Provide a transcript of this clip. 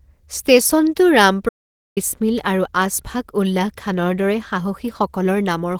ষ্টেচনটো ৰাম বিছমিল আৰু আশফাক উল্লাহ খানৰ দৰে সাহসীসকলৰ নামৰ